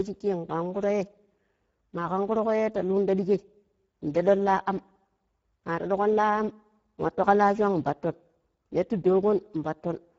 shiki kankro ye ma kangrugo ye ta lun ti ɗigai deɗo la am ma dedigo la am watu ka la shung paton shatu digon paton